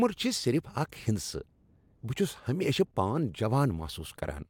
چھ صرف اکھ ہندسہٕ ۔ بہٕ چھس ہمیشہٕ پان جوان محسوس کران ۔